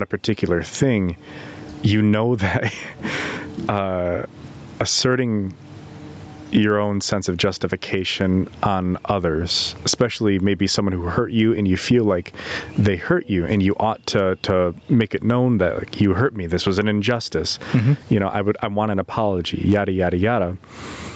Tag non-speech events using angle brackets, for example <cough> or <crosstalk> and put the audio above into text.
a particular thing you know <laughs> that uh, asserting your own sense of justification on others especially maybe someone who hurt you and you feel like they hurt you and you ought to to make it known that like, you hurt me this was an injustice mm-hmm. you know i would i want an apology yada yada yada